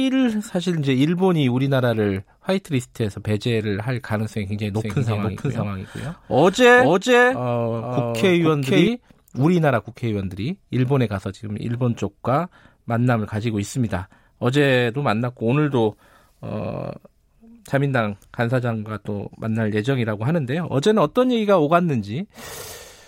사실 이제 일본이 우리나라를 화이트리스트에서 배제를 할 가능성이 굉장히 높은 상황이고요. 어제 어, 국회의원들이 우리나라 국회의원들이 일본에 가서 지금 일본 쪽과 만남을 가지고 있습니다. 어제도 만났고 오늘도 어, 자민당 간사장과 또 만날 예정이라고 하는데요. 어제는 어떤 얘기가 오갔는지